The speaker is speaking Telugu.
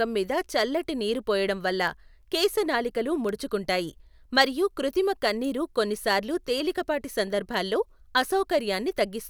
మీద చల్లటి నీరు పోయడం వల్ల కేశనాళికలు ముడుచుకుంటాయి మరియు కృత్రిమ కన్నీరు కొన్నిసార్లు తేలికపాటి సందర్భాల్లో అసౌకర్యాన్ని